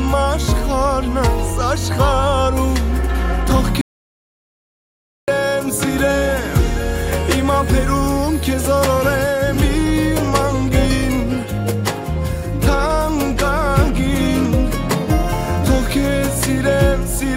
իմ աշխարն այս աշխարում Թող սիրեմ, սիրեմ Իմ ապերում կեզ առ